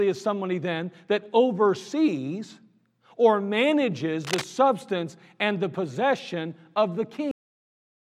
is somebody then that oversees or manages the substance and the possession of the king.